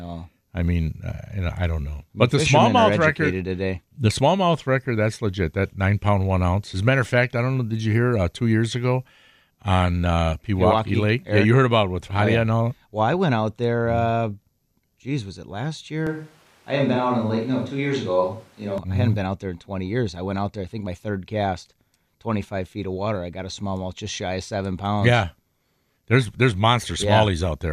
No, I mean, uh, I don't know. But the, smallmouth record today. The smallmouth record that's legit. That nine pound one ounce. As a matter of fact, I don't know. Did you hear uh, two years ago? On uh, Pewaukee Lake, Eric. yeah, you heard about it with Hadia oh, yeah. and all. Well, I went out there. Uh, geez, was it last year? I haven't been out on the lake. No, two years ago. You know, mm-hmm. I hadn't mm-hmm. been out there in 20 years. I went out there. I think my third cast 25 feet of water, I got a smallmouth just shy of seven pounds. Yeah. There's there's monster smallies yeah. out there.